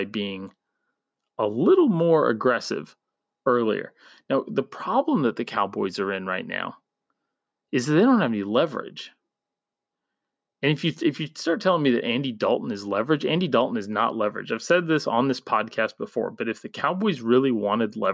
being a little more aggressive earlier. Now, the problem that the Cowboys are in right now is that they don't have any leverage. And if you if you start telling me that Andy Dalton is leverage, Andy Dalton is not leverage. I've said this on this podcast before, but if the Cowboys really wanted